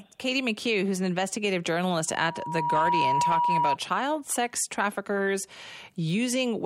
That's Katie McQue, who's an investigative journalist at The Guardian, talking about child sex traffickers using